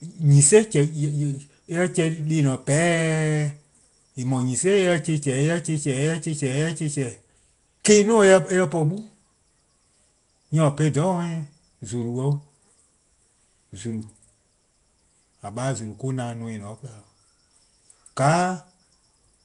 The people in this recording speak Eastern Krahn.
chehn deh :en ne-a :pheheh: :en no-a :yele' 'de eh chehn :chehnehn: eh chehn :chehnehn: eh chehn :chehnehn:, me-: eh 'duo' eh po 'gbu, nyor :or po-eh :dhororn' or 'nyne :eh? :zulu: 'o, :zulu:, :a :baa' :zulu: 'o :or na-dih neme: :en :ne-a 'de 'kwla. :ka